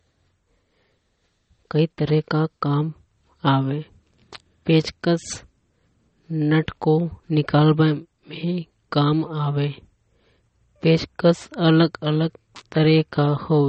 कई तरह का काम आवे। पेचकस नट को निकालबा में काम आवे। पेचकस अलग अलग तरह का होवे